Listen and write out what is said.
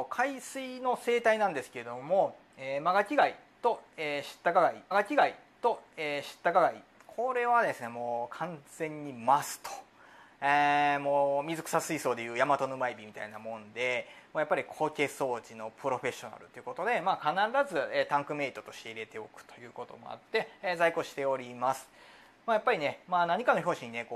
海水の生態なんですけれども、マガキ貝と、シッタカ貝これはですねもう完全にマスト、えー、もう水草水槽でいうヤマトヌマエビみたいなもんでやっぱり苔掃除のプロフェッショナルということで、まあ、必ず、タンクメイトとして入れておくということもあって、在庫しております。まあ、やっぱりね、まあ、何かの拍子にね